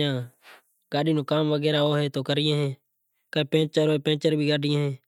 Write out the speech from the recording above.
گاڈی نو کام وغیرہ ہوئے تو کریئے ہیں۔ پنچر ہوئے تو پنچر بھی کاڈھیئں ہوے